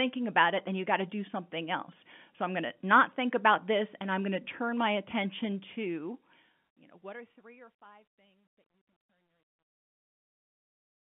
thinking about it, then you got to do something else. So I'm going to not think about this and I'm going to turn my attention to, you know, what are three or five things that you can turn your attention to?